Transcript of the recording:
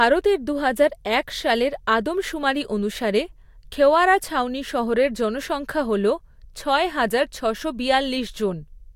ভারতের দুহাজার এক সালের আদমশুমারি অনুসারে খেরওয়ারা ছাওনি শহরের জনসংখ্যা হল ছয় হাজার, ছয়শো বিয়াল্লিশ জন।